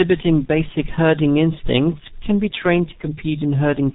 exhibiting basic herding instincts can be trained to compete in herding